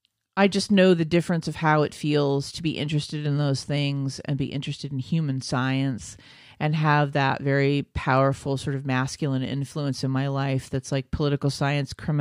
I just know the difference of how it feels to be interested in those things and be interested in human science and have that very powerful sort of masculine influence in my life that's like political science,